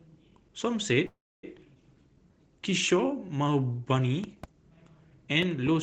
Som Said Kishore Mahbubani and Low